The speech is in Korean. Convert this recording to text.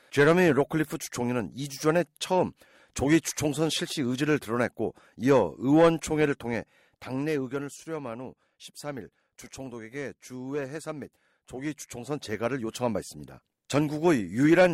제러미 로클리프 주총리는 2주 전에 처음 조기 주총선 실시 의지를 드러냈고 이어 의원총회를 통해 당내 의견을 수렴한 후 13일 주총독에게 주의 해산 및 조기 주총선 재가를 요청한 바 있습니다. 전국의 유일한